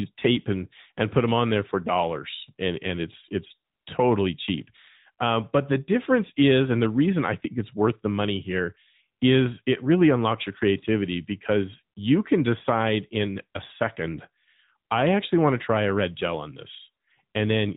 use tape and and put them on there for dollars and and it's it's totally cheap. Um, but the difference is, and the reason I think it's worth the money here is it really unlocks your creativity because you can decide in a second, I actually want to try a red gel on this, and then